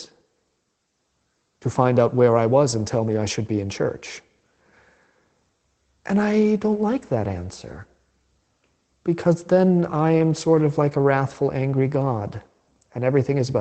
to find out where I was and tell me I should be in church. And I don't like that answer because then I am sort of like a wrathful, angry God, and everything is about,